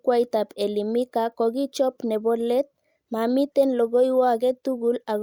jukwaitab Elimika kokichob nebo let, mamiten logoiwo aketugul